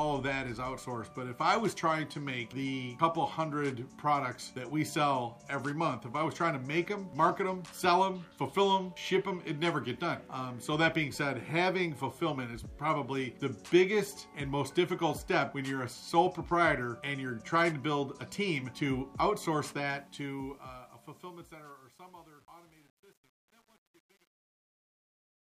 all of that is outsourced. But if I was trying to make the couple hundred products that we sell every month, if I was trying to make them, market them, sell them, fulfill them, ship them, it'd never get done. Um, so that being said, having fulfillment is probably the biggest and most difficult step when you're a sole proprietor and you're trying to build a team to outsource that to uh, a fulfillment center or or some other automated system. And then once you get big enough and you start to scale, then you can